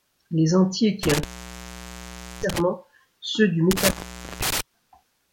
Les entiers qui nécessairement ceux du